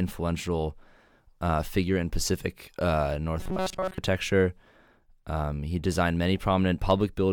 influential uh, figure in Pacific uh, Northwest architecture. Um, he designed many prominent public